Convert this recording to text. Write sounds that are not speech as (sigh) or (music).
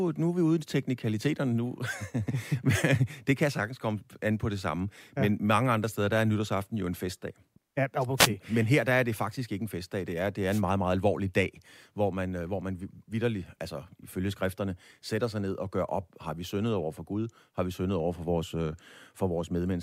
nu er vi ude i teknikaliteterne nu. (laughs) det kan sagtens komme an på det samme. Ja. Men mange andre steder, der er nytårsaften jo en festdag. Ja, okay. Men her der er det faktisk ikke en festdag. Det er, det er en meget, meget alvorlig dag, hvor man, øh, hvor man vidderligt, altså ifølge skrifterne, sætter sig ned og gør op. Har vi syndet over for Gud? Har vi syndet over for vores, øh, for vores medmennesker?